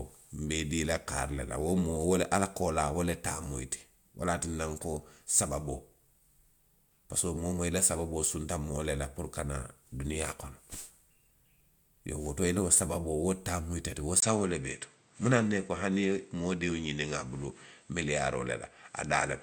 nbe i dii la kaarii le la. Wo moo wo, ala koolaa, wo taa mu iti. Wo le ye a tinna nko. sababoo. Parisikomoo woo moo i la sababoo sunta moo le la puru ka naa duniyaa kono. Iyoo, woto i la wo sababoo, wo le taamu ite ti. Wo sawoo le be i to. Munaŋ na i ko hani i ye moo diwo ňiniŋ a bulu. miliyaaroo le la. a daa lemu.